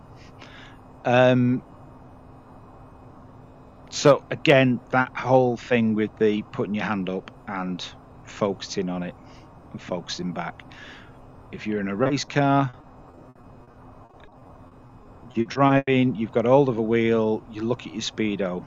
Um, so again, that whole thing with the putting your hand up and focusing on it and focusing back. If you're in a race car, you're driving, you've got hold of a wheel, you look at your speedo,